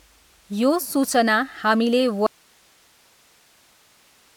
यो सूचना हामीले पाउँछौँ।